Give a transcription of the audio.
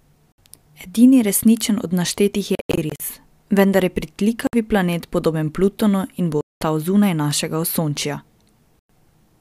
Edini resničen od naštetih je Eris, vendar je pritlikavi planet podoben Plutonu in bo ostal zunaj našega osončja.